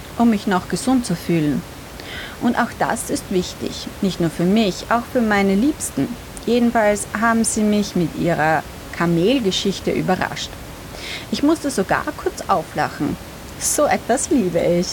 um mich noch gesund zu fühlen. Und auch das ist wichtig, nicht nur für mich, auch für meine Liebsten. Jedenfalls haben sie mich mit ihrer Kamelgeschichte überrascht. Ich musste sogar kurz auflachen. So etwas liebe ich.